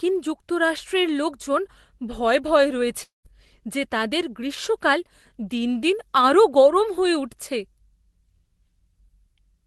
যুক্তরাষ্ট্রের লোকজন ভয়ে ভয়ে রয়েছে যে তাদের গ্রীষ্মকাল দিন দিন আরও গরম হয়ে উঠছে।